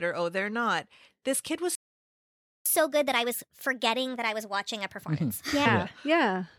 or oh, they're not. This kid was so good that I was forgetting that I was watching a performance. Mm-hmm. Yeah. yeah. Yeah.